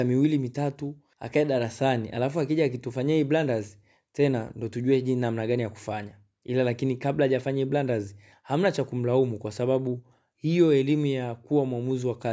miwili mitatu akae darasani, alafu akija akitufanyia hii blunders tena ndo tujue jinsi namna gani ya kufanya. Ila lakini kabla hajafanya hii blunders, hamna cha kumlaumu kwa sababu hiyo elimu ya kuwa mwamuzi wa